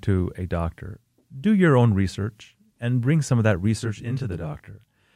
to a doctor, do your own research and bring some of that research into the doctor